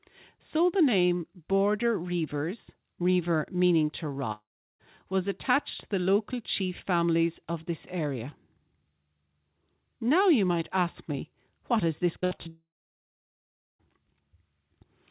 So the name Border Reivers Reiver, meaning to rob, was attached to the local chief families of this area. Now you might ask me, what has this got to